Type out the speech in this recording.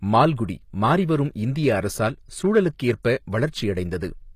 மால்குடி, மாறிவரும் இந்திய அரசியல் சூழலுக்கேற்ப வளர்ச்சியடைந்தது.